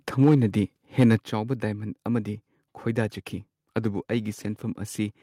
ꯊꯝꯃꯣꯏꯅꯗꯤ ꯍꯦꯟꯅ ꯆꯥꯎꯕ ꯗꯥꯏꯃꯟ ꯑꯃꯗꯤ ꯈꯣꯏꯗꯥꯖꯈꯤ, ꯑꯗꯨꯕꯨ ꯑꯩꯒꯤ ꯁꯦꯟꯐꯝ ꯑꯁꯤ